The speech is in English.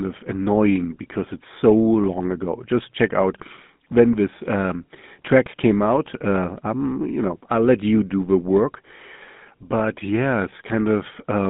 of annoying because it's so long ago. Just check out when this um, track came out. Uh, I'm you know I'll let you do the work, but yeah, it's kind of